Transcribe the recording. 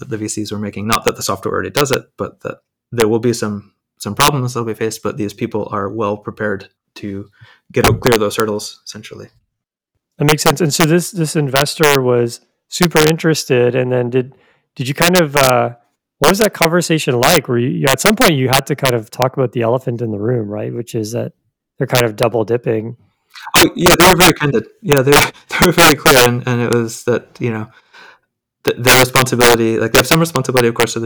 that the VCs were making. Not that the software already does it, but that there will be some some problems they'll be faced, but these people are well prepared to get out, clear those hurdles essentially. That makes sense. And so this this investor was super interested, and then did did you kind of uh, what was that conversation like? Where you, you at some point you had to kind of talk about the elephant in the room, right? Which is that they're kind of double dipping. Oh yeah, they were very candid. Yeah, they they were very clear, and and it was that you know th- their responsibility. Like they have some responsibility, of course, to the